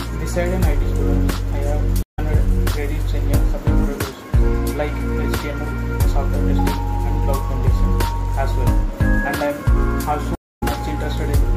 Beside an IT student, I have earned credits in HTML, software testing and cloud foundation as well. And I'm also much interested in